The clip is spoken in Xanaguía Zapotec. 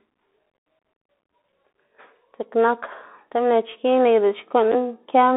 dziꞌk nak tib mnech xki nika dele xkuꞌn kë